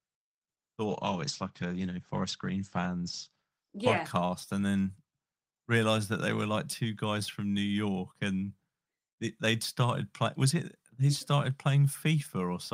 thought, oh, it's like a you know Forest Green fans yeah. podcast, and then realized that they were like two guys from New York, and they'd started play. Was it they started playing FIFA or